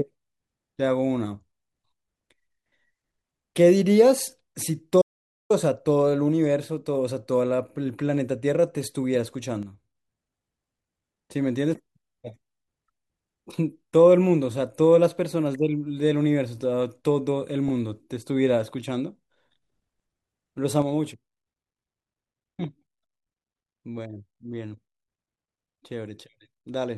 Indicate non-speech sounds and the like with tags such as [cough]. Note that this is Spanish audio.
te hago una. ¿Qué dirías si todo o sea, todo el universo, todo, o sea, todo el planeta Tierra te estuviera escuchando? ¿Sí me entiendes? [laughs] Todo el mundo, o sea, todas las personas del, del universo, todo, todo el mundo te estuviera escuchando. Los amo mucho. [laughs] Bueno, bien, chévere, chévere. Dale,